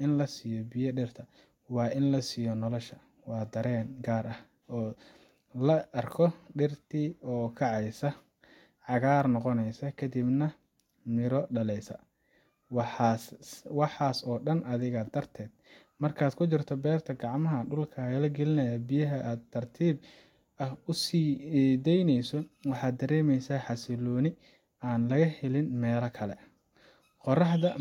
in la siiyo biyo dhirta, waa in la siiyo nolosha. Waa dareen gaar ah in la arko dhirtii oo kacaysa, cagaar noqonaysa, kadibna midho dhalaysa waxaas oo dhan adiga darteed. Markaad ku jirto beerta, gacmahaaga dhulka la geliya, biyaha aad si tartiib ah u sii deynayso, waxaad dareemaysaa xasillooni aan laga helin meel kale. Qorraxda